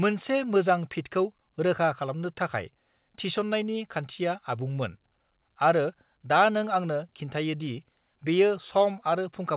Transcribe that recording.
मोनसे मोजां फिटखौ रोखा खालामनो थाखाय थिसननायनि खान्थिया आबुंमोन, आरो दा नों आंनो खिन्थायो दि बेयो सम आरो